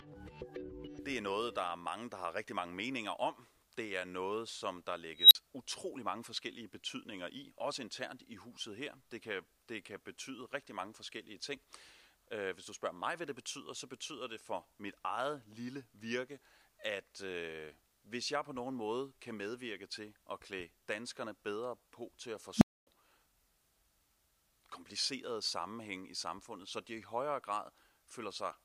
er noget, der er mange, der har rigtig mange meninger om. Det er noget, som der lægges utrolig mange forskellige betydninger i, også internt i huset her. Det kan, det kan betyde rigtig mange forskellige ting. Øh, hvis du spørger mig, hvad det betyder, så betyder det for mit eget lille virke, at øh, hvis jeg på nogen måde kan medvirke til at klæde danskerne bedre på til at forstå komplicerede sammenhæng i samfundet, så de i højere grad føler sig